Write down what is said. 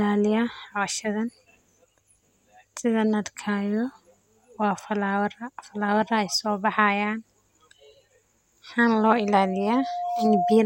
ilaliya hoshadhan sithan arkayo waa flower aa flower maxana lo ilaliya ini biya